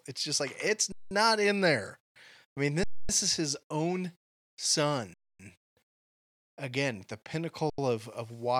It's just like it's not in there. I mean, this is his own son. Again, the pinnacle of of why